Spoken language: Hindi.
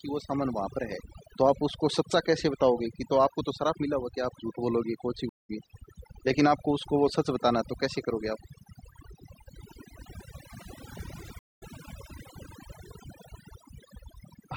कि वो सामान वहां पर है तो आप उसको सच्चा कैसे बताओगे कि तो आपको तो शराप मिला हुआ कि आप झूठ बोलोगे कोची बोलोगे लेकिन आपको उसको वो सच बताना है, तो कैसे करोगे आप